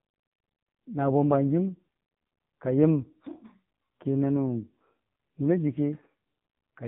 no bo n'banjiim ka yəm ki na nʊ n'wʊku jiiki ka